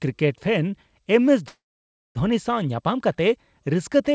cricket fan M S Dhoni ᱥᱟᱶ ᱧᱟᱯᱟᱢ ᱠᱟᱛᱮ ᱨᱟᱹᱥᱠᱟᱹ ᱛᱮᱭ